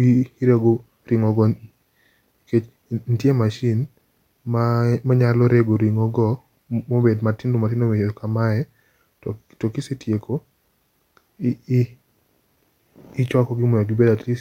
irego itimo nikech nitie mashin ma nyalo rego ring'o go ma obet matindoo matindo ka mae to ka isetieko ti ichwako gi mondo at least